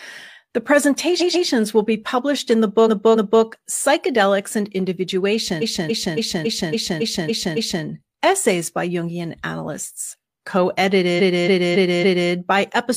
The presentations will be published in the book Psychedelics and Individuation Essays by Jungian Analysts, co edited by